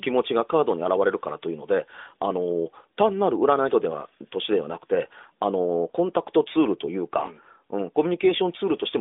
気持ちがカードに現れるからというので、あの、単なる占いとでは、年ではなくて、あの、コンタクトツールというか、うん、うん、コミュニケーションツールとして